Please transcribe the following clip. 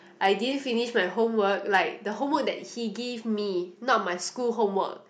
I didn't finish my homework like the homework that he give me not my school homework